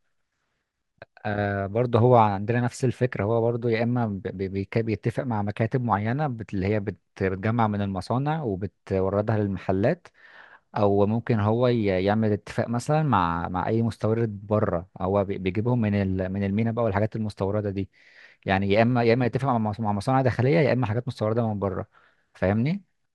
آه برضو هو عندنا نفس الفكره هو برضو يا اما ب- ب- بيك- بيتفق مع مكاتب معينه بت- اللي هي بت- بتجمع من المصانع وبتوردها للمحلات او ممكن هو ي- يعمل اتفاق مثلا مع مع اي مستورد بره هو بي- بيجيبهم من ال- من المينا بقى والحاجات المستورده دي يعني يا اما يا اما يتفق مع مص- مع مصانع داخليه يا اما حاجات مستورده من بره فاهمني